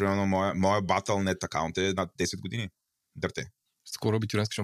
примерно, моя, моя Battle.net акаунт е над 10 години. Дърте. Скоро абитюренска ще му